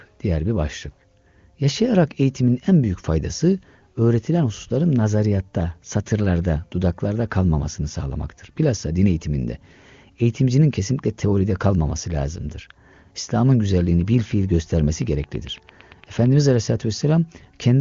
diğer bir başlık. Yaşayarak eğitimin en büyük faydası öğretilen hususların nazariyatta, satırlarda, dudaklarda kalmamasını sağlamaktır. Bilhassa din eğitiminde. Eğitimcinin kesinlikle teoride kalmaması lazımdır. İslam'ın güzelliğini bir fiil göstermesi gereklidir.'' Efendimiz Aleyhisselatü Vesselam kendi